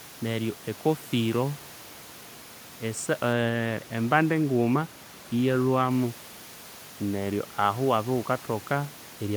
aneryo ekofiro esa embandi nguma iyalhwamo neryo aho iwabya eribya iwukathoka eriha